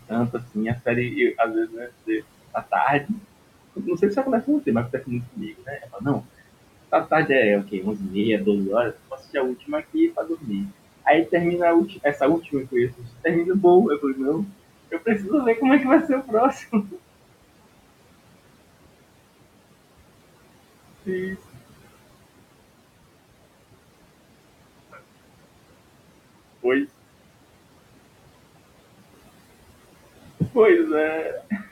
tanto assim. A série, eu- às vezes, né, você tá tarde. Não sei se acontece com você, mas acontece muito comigo, né? Eu falo, não, tá tarde é é o quê? onze e meia 12 horas? Vou assistir a última aqui pra dormir. Aí termina a ulti- essa última que eu ia assistir, termina boa. Eu falei, não, eu preciso ver como é que vai ser o próximo. Isso. Pois, pois é.